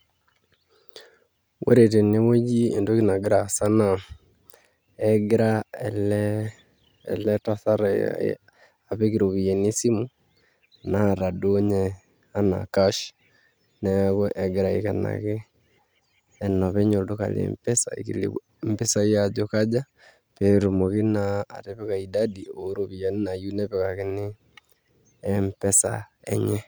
Ore tenewueji entoki nagira aasa naa egira ele tasat apik iropiyiani esimu naata duo ninye enaa cash neeku egira aikenaki enopeny olduka le M-pesa aikilikuan mpisaai ajo kaja pee etumoki naa atipika idadi orpiyiani naayieu nepikakini M-pesa enye.